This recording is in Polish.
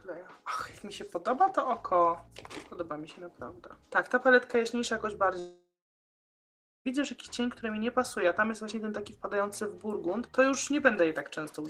Ach, jak mi się podoba to oko. Podoba mi się naprawdę. Tak, ta paletka jaśniejsza jakoś bardziej widzę już jakiś cień, który mi nie pasuje, a tam jest właśnie ten taki wpadający w burgund, to już nie będę jej tak często